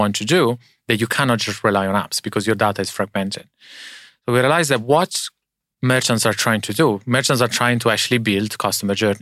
want to do that you cannot just rely on apps because your data is fragmented. So we realize that what merchants are trying to do, merchants are trying to actually build customer journeys.